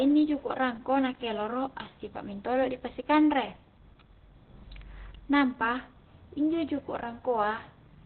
inni juku' rangko na keloro assipa mentodo dipasi kanre nampa, injo juku' rangkoa